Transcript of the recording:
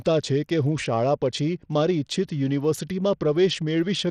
ચિંતા છે કે હું શાળા પછી મારી ઇચ્છિત યુનિવર્સિટીમાં પ્રવેશ મેળવી